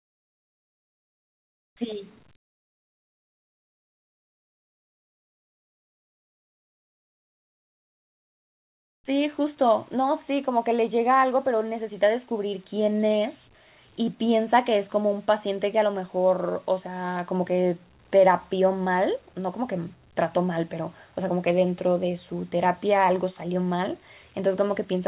sí, Sí, justo. No, sí, como que le llega algo, pero necesita descubrir quién es y piensa que es como un paciente que a lo mejor, o sea, como que terapió mal, no como que trató mal, pero, o sea, como que dentro de su terapia algo salió mal. Entonces, como que piensa